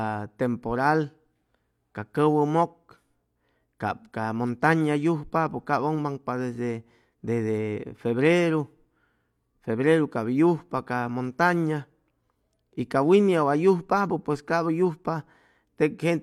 ca temporal ca cʉwʉ mʉk cap ca montaña yujpapʉ cap ʉŋmaŋpa desde desde febreru, febreru cap hʉy yujpa ca montaña y ca winyawa yujpapʉ pues cap hʉy yujpa teg gente